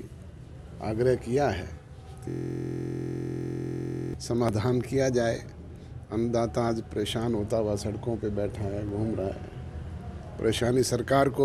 आग्रह किया है कि समाधान किया जाए अन्नदाता आज परेशान होता हुआ सड़कों पे बैठा है घूम रहा है परेशानी सरकार को